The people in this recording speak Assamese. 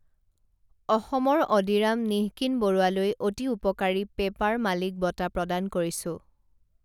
অসমৰ অডিৰাম নিঃকিন বৰুৱালৈ অতি উপকাৰী পেপাৰ মালিক বঁটা প্ৰদান কৰিছো